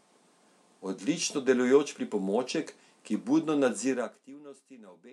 Odlično delujoč pripomoček, ki budno nadzira aktivnosti na obeh